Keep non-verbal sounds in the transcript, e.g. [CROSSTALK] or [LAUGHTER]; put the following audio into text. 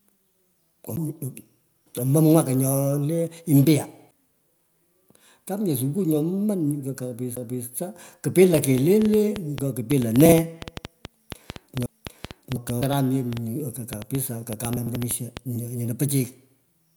ombo [HESITATION] ombo mwaka nyo le mpya. Kaam nye sukuu nyoman kabisaa, kupila kelele, ngo kupila nee. Nyo karam nyeenyu kupisa kakaam cha misho nyimo pichiy